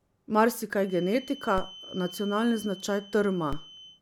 Marsikaj, genetika, nacionalni značaj, trma ...